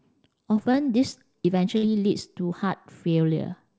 often this eventually leads to heart failure